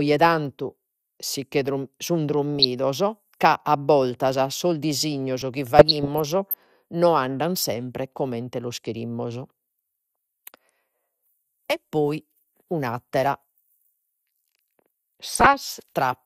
de tantu si sun drommidos ca a bortas sos dissignos chi faghimus, no andan sempre comente los cherimus. E poi un’attera, sas